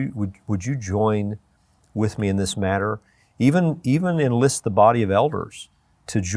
you, would, would you join with me in this matter? Even, even enlist the body of elders to